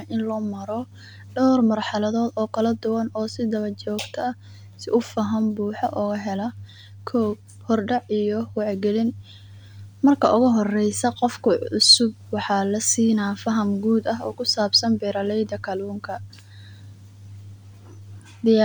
in lomaro dor marhaladod oo kaladuwan oo si jogto ah si ufaham buha ogahela, kow hor dac iyo firigalin, marka oguhoreysa gofka cusub waxa lasinaa faham guud ah oo kusabsan beraleyda kalunka,